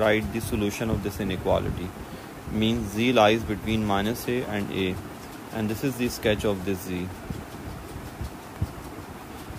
write the solution of this inequality means z lies between minus a and a and this is the sketch of this z